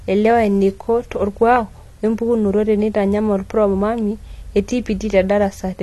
elewa eneeiko orkuak wmpukunoto teneitanyamal Prorami e TPD tedarasa,